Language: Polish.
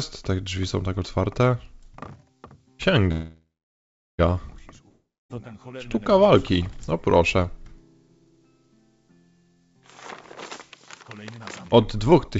jest? Tak, drzwi są tak otwarte. Księga. Sztuka walki. No proszę. Od dwóch